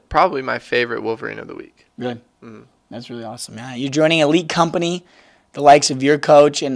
probably my favorite Wolverine of the week. Good. Mm. That's really awesome. Yeah, you're joining elite company, the likes of your coach and